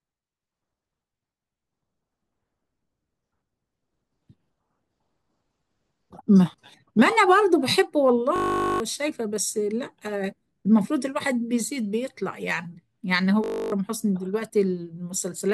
ما, ما انا برضو بحبه والله مش شايفه بس لا آه، المفروض الواحد بيزيد بيطلع يعني يعني هو اكرم حسني دلوقتي المسلسلات